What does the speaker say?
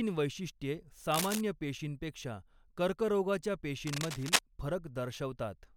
वैशिष्ट्ये सामान्य पेशींपेक्षा कर्करोगाच्या पेशींमधील फरक दर्शवतात.